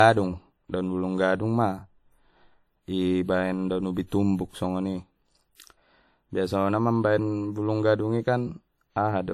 gadung daun bulung gadung ma i baen daun ubi tumbuk songoni, biasona mambaen bulung gadung i kan aha